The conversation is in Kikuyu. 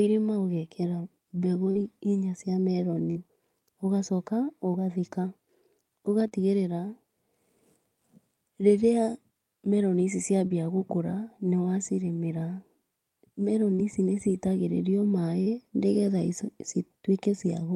irima ũgekĩra mbegũ inya cia meroni, ũgacoka ũgathika. Ũgatigĩrĩra rĩrĩa meroni ici ciambia gũkũra nĩwacirĩmĩra, meroni ici nĩcitagĩrĩrio maaĩ, nĩgetha cituĩke cia